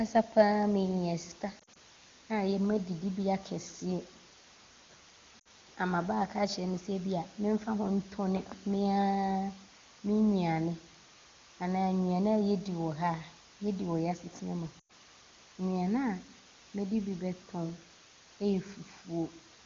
pa ara meenya sika ayɛ m’adidibea kɛseɛ ama bɛaaka akyerɛ me sɛ ebia memfa hɔ ntɔno meaa me nnuane anaa nnuane a yɛdi wɔ ha, yɛdi wɔ yɛ asetena mu a, nnuane a nde bi bɛtɔno yɛ fufuo,